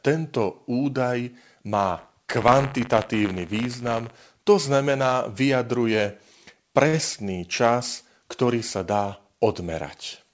tento údaj má kvantitatívny význam, to znamená vyjadruje presný čas, ktorý sa dá odmerať.